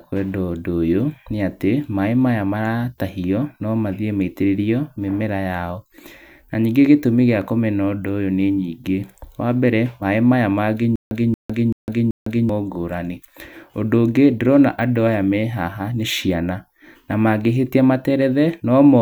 kwenda ũndũ ũyũ nĩ atĩ maaĩ maya matahio no mathiĩ maitĩrĩrio mĩmera yao. Na ningĩ gĩtũmi gĩa kũmena ũndũ ũyũ nĩ nyingĩ, wambere maaĩ maya mangĩnyuo ngũrani. Ũndũ ũngĩ ndĩrona andũ aya me haha nĩ ciana na mangĩhĩtia materethe no